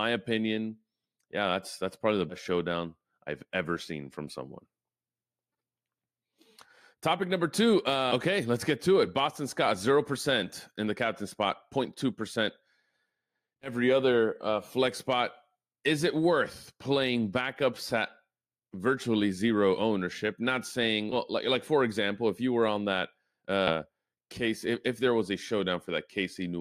opinion, yeah, that's that's probably the best showdown I've ever seen from someone. Topic number two. Uh, okay, let's get to it. Boston Scott, 0% in the captain spot, 0.2% every other uh, flex spot. Is it worth playing backups at virtually zero ownership? Not saying, well, like, like for example, if you were on that uh, case, if, if there was a showdown for that KC New